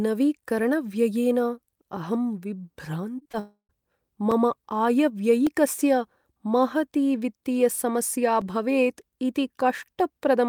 नवीकरणव्ययेन अहं विभ्रान्तः, मम आयव्ययिकस्य महती वित्तीयसमस्या भवेत् इति कष्टप्रदम्